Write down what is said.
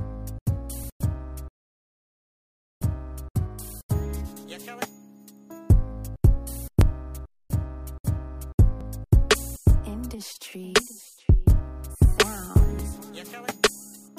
Kelly? Industry. Sound. Yeah, Kelly?